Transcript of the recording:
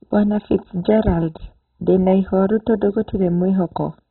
Bw. Fitzgerald :"ndĩna ihoru tondu gutirĩ mwĩhoko.